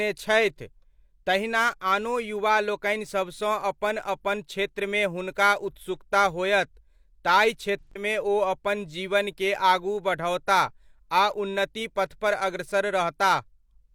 छथि, तहिना आनो युवा लोकनिसभ सँ अपन अपन क्षेत्रमे हुनका उत्सुकता होयत ताहि क्षेत्रमे ओ अपन जीवनकेँ आगू बढ़ओताह आ उन्नत्ति पथपर अग्रसर रहताह।